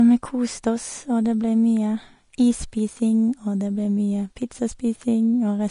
vi koste oss, og det ble mye is-spising, og det ble mye pizza-spising og